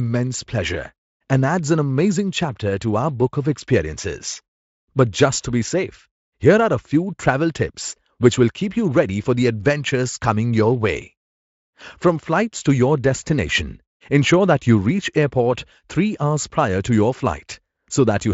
immense pleasure and adds an amazing chapter to our book of experiences. But just to be safe, here are a few travel tips which will keep you ready for the adventures coming your way. From flights to your destination, ensure that you reach airport 3 hours prior to your flight so that you